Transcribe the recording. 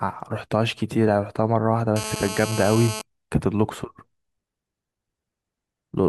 ع- رحتهاش كتير يعني رحتها مرة واحدة بس كانت جامدة قوي كانت الأقصر